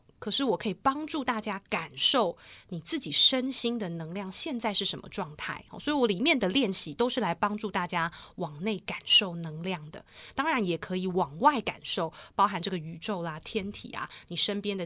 可是我可以帮助大家感受你自己身心的能量现在是什么状态，所以，我里面的练习都是来帮助大家往内感受能量的。当然，也可以往外感受，包含这个宇宙啦、天体啊、你身边的